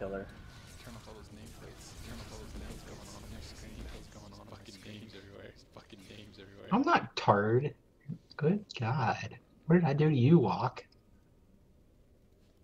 kill her. Turn off all those nameplates. You actually see what the hell's going on on my screen. There's fucking names everywhere. I'm not tarred. Good god. What did I do to you, Walk?